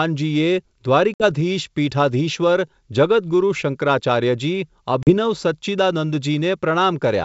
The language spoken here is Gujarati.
દ્વારિકાધીશ, પીઠાધિશ્વર, જગતગુરૂ શંકરાચાર્યજી, અભિનવ સચ્ચિદાનંદજીને પ્રણામ કર્યા.